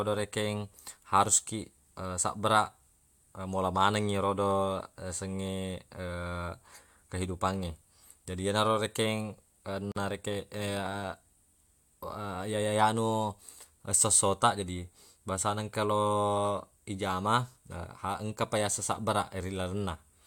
rekeng haruskiq sabbaraq mola menengngi erodo yasengnge kehidupangnge. Jadi yenaro rekeng anunna rekeng ya- yanu essosso taq jadi bangsana engka lo ijama na engka pa yaseng sabbaraq ri lalenna.